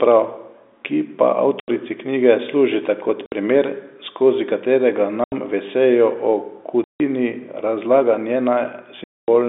ki pa avtorici knjige služita kot primer, skozi katerega nam v eseju o Kutini, razlaga njene simbolne